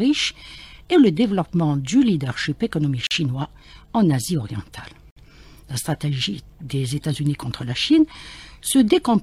riches et le développement du leadership économique chinois en Asie orientale. La stratégie des États-Unis contre la Chine se décompose,